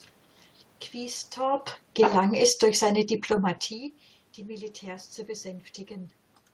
Quistorp gelang es durch seine Diplomatie, die Militärs zu besänftigen.